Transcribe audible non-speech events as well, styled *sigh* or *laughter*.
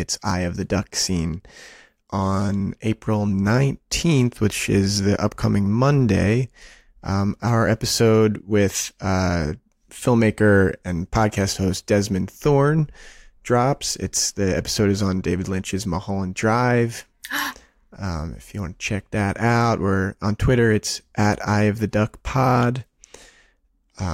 its eye of the duck scene. On April 19th, which is the upcoming Monday, um, our episode with uh, filmmaker and podcast host Desmond Thorne drops. It's the episode is on David Lynch's Mulholland Drive. *gasps* *gasps* Um, if you want to check that out, we're on Twitter. It's at Eye of the Duck Pod.